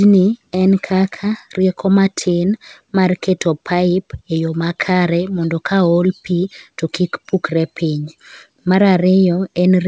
en kaka rieko matin mar keto pipe e yo makare mondo ka ool, to kik pukre piny. Mar ariyo en